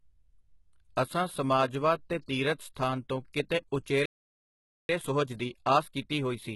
ਅਸਾਂ ਸਮਾਜਵਾਦ ਤੇ ਤੀਰਥ-ਸਥਾਨ ਤੋਂ ਕਿਤੇ ਉਚੇਰੇ ਸੁਹਜ ਦੀ ਆਸ ਕੀਤੀ ਹੋਈ ਸੀ.